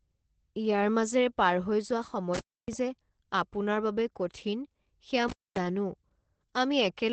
ইয়াৰ মাজেৰে পাৰ হৈ যোৱা সময়খিনি যে আপোনাৰ বাবে কঠিন সেয়া জানো! আমি একেলগে